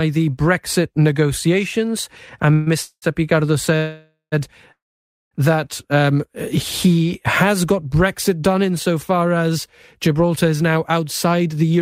the Brexit negotiations. And Mr. Picardo said that um, he has got Brexit done insofar as Gibraltar is now outside the